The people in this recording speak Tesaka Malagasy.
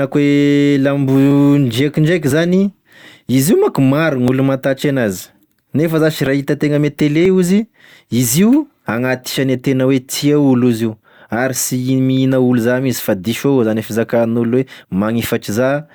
akoa e lambon- driaky ndraiky zany, izy io manko maro gn' olo matatry en'azy, nefa zash raha hitantegna ame tele io izy, izy io agnaty isany tena hoe tia olo izy io, ary sy i- mihina olo zany izy fa diso avao zany e fizakan'olo hoe magnifatry za